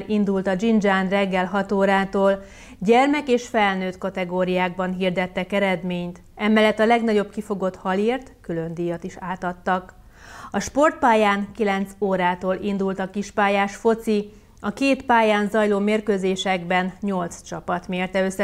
indult a Jinjan reggel 6 órától. Gyermek és felnőtt kategóriákban hirdettek eredményt. Emellett a legnagyobb kifogott halért külön díjat is átadtak. A sportpályán 9 órától indult a kispályás foci, a két pályán zajló mérkőzésekben 8 csapat mérte össze